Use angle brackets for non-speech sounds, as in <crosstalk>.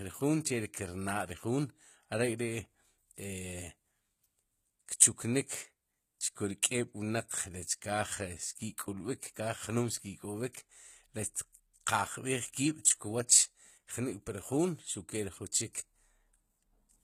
ri juun che ri kir naa' juun are'k'ri'e <hesitation> kchuknik chkuri k'eeb'wnaq rech kaaj xki'k'ulb'ik kaaj jnum iki'k'ob'ik rech tkajb'ej kiib'chkwoch jnuk'pri juun xuq ke ri juchik